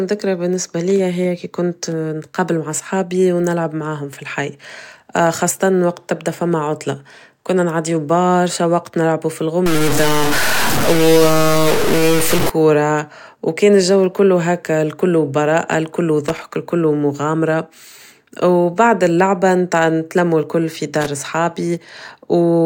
ذكرى بالنسبة ليا هي كنت نقابل مع صحابي ونلعب معاهم في الحي خاصة وقت تبدء في مع عضلة كنا نعادي وبااااارشة وقت نلعبو في الغميذة وفي الكورة وكان الجو الكلو هكا الكلو براءة الكلو ضحك الكلو مغامرة وبعد اللعبة نتلمو الكلو في دار صحابي